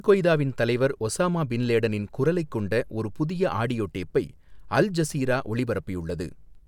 கொய்தாவின் தலைவர் Osama bin லேடனின் குரலைக் கொண்ட ஒரு புதிய ஆடியோ டேப்பை அல்ஜசீரா ஒளிபரப்பியுள்ளது.